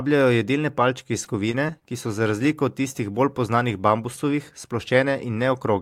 uporabljajo jedilne palčke iz kovine, ki so za razliko od tistih bolj poznanih bambusovih sploščene in ne okrogle.